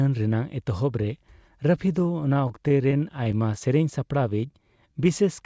ᱨᱮᱱᱟᱜ ᱮᱛᱚᱦᱚᱵ ᱨᱮ ᱨᱚᱯᱷᱤ ᱫᱚ ᱚᱱᱟ ᱚᱠᱛᱮ ᱨᱮᱱ ᱟᱭᱢᱟ ᱥᱮᱨᱮᱧᱼᱥᱟᱯᱲᱟᱣᱤᱡ, ᱵᱤᱥᱮᱥ